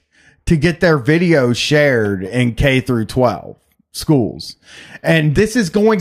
to get their videos shared in K through 12 schools and this is going